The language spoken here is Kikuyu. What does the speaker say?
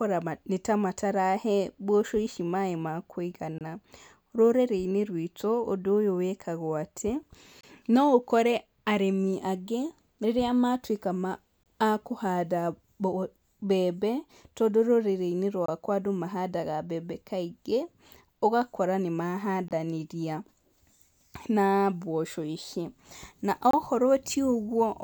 nĩtamatarahe mboco ici maĩ ma kũigana. Rũrĩrĩinĩ rwitũ, ũndũ ũyũ wĩkagwo atĩ, no ũkore arĩmi angĩ, rĩrĩa matuĩka ma a kũhanda mbo mbembe, tondũ rũrĩrĩinĩ rwakwa andũ mahandaga mbembe kaingĩ, ũgakora nĩmahandanĩria na mboco ici, na okorwo ti ũguo,